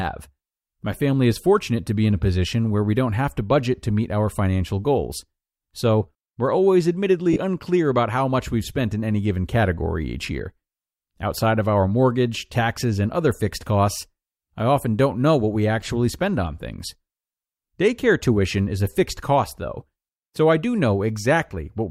have. My family is fortunate to be in a position where we don't have to budget to meet our financial goals. So, we're always admittedly unclear about how much we've spent in any given category each year. Outside of our mortgage, taxes, and other fixed costs, I often don't know what we actually spend on things. Daycare tuition is a fixed cost, though, so I do know exactly what